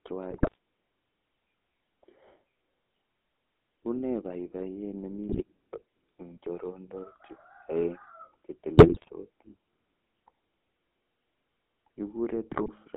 boiboyet ak kikure true